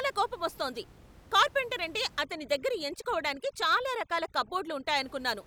కోపమొస్తోంది! Carpenter అంటే అతని దగ్గర ఎంచుకోవటానికి చాలా రకాల కప్బోర్డ్లు ఉంటాయనుకున్నాను.